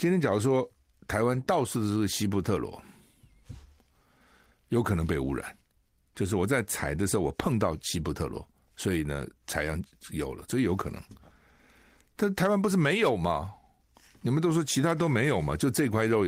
今天假如说台湾到处都是西部特罗，有可能被污染，就是我在采的时候我碰到西部特罗，所以呢采样有了，这有可能。但台湾不是没有吗？你们都说其他都没有嘛，就这块肉